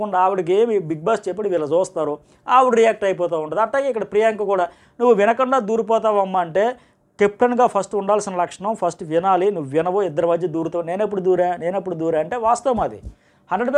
ఆవిడకి ఏమి big boss చెప్పి వీళ్ళు చూస్తారు ఆవిడ రియాక్ట్ అయిపోతూ ఉంటుంది అట్లాగే ఇక్కడ ప్రియాంక కూడా నువ్వు వినకుండా దూరిపోతావమ్మా అంటే కెప్టెన్గా ఫస్ట్ ఉండాల్సిన లక్షణం ఫస్ట్ వినాలి నువ్వు వినవో ఇద్దరు మధ్య దూరుతావు నేనెప్పుడు దూరా నేనెప్పుడు దూరా అంటే వాస్తవం అది హండ్రెడ్